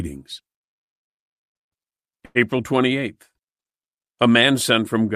readings. April 28th. A man sent from